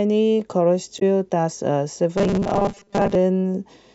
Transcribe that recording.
many calories does a serving of Garden